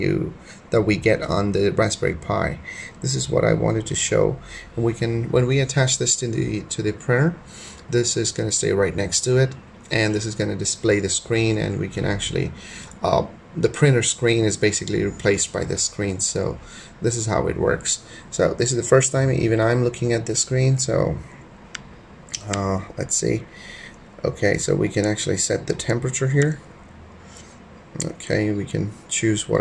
you that we get on the Raspberry Pi this is what I wanted to show and we can when we attach this to the to the printer this is gonna stay right next to it and this is gonna display the screen and we can actually uh, the printer screen is basically replaced by this screen so this is how it works so this is the first time even I'm looking at this screen so uh, let's see okay so we can actually set the temperature here okay we can choose